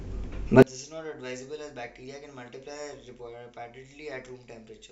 but this is not advisable as bacteria can multiply rapidly at room temperature